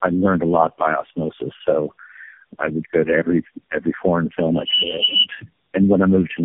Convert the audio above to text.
I learned a lot by osmosis. So I would go to every every foreign film I could, and and when I moved to